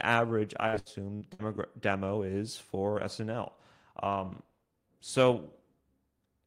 average i assume demo, demo is for snl um, so